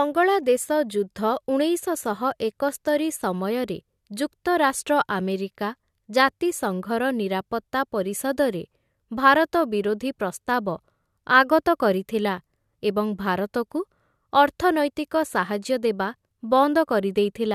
ବଙ୍ଗଳାଦେଶ ଯୁଦ୍ଧ ଉଣେଇଶଶହ ଏକସ୍ତରି ସମୟରେ ଯୁକ୍ତରାଷ୍ଟ୍ର ଆମେରିକା ଜାତିସଙ୍ଘର ନିରାପତ୍ତା ପରିଷଦରେ ଭାରତ ବିରୋଧୀ ପ୍ରସ୍ତାବ ଆଗତ କରିଥିଲା ଏବଂ ଭାରତକୁ ଅର୍ଥନୈତିକ ସାହାଯ୍ୟ ଦେବା ବନ୍ଦ କରିଦେଇଥିଲା